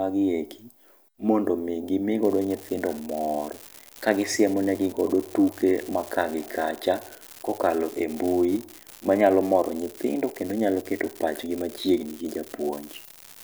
gimagi eki mondo mi gimi godo nyithindo mor, ka gisiemo negi godo tuke ma kaa gi kacha, kokalo embui manyalo moro nyithindo kendo nyalo keto pachgi machiegni gi japuonj.